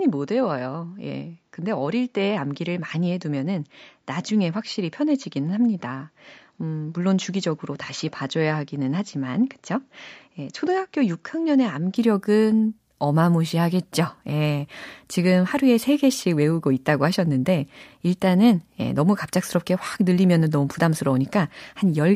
못 외워요. 예. 근데 어릴 때 암기를 많이 해두면은 나중에 확실히 편해지기는 합니다. 음, 물론 주기적으로 다시 봐줘야 하기는 하지만, 그쵸? 예, 초등학교 6학년의 암기력은 어마무시하겠죠. 예. 지금 하루에 3개씩 외우고 있다고 하셨는데, 일단은, 예, 너무 갑작스럽게 확 늘리면 너무 부담스러우니까, 한